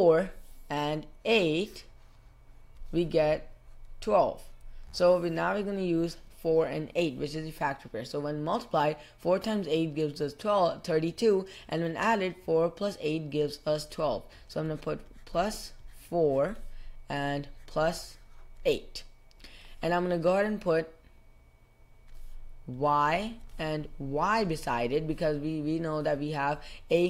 4 and 8, we get 12. So we, now we're going to use 4 and 8, which is the factor pair. So when multiplied, 4 times 8 gives us 12, 32. And when added, 4 plus 8 gives us 12. So I'm going to put plus 4 and plus 8. And I'm going to go ahead and put y and y beside it because we, we know that we have a